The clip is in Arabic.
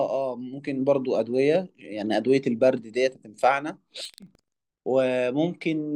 اه اه ممكن برضو ادويه يعني ادويه البرد ديت هتنفعنا وممكن